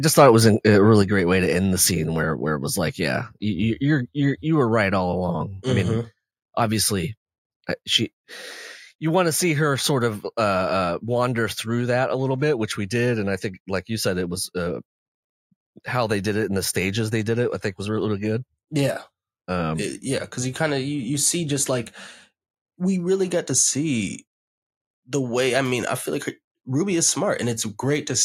just thought it was a really great way to end the scene where where it was like, yeah, you, you're you you were right all along. Mm-hmm. I mean, mm-hmm. obviously, uh, she. You want to see her sort of uh, uh, wander through that a little bit, which we did, and I think, like you said, it was uh, how they did it and the stages they did it. I think was really, really good. Yeah, um, it, yeah, because you kind of you, you see just like we really got to see the way. I mean, I feel like her, Ruby is smart, and it's great to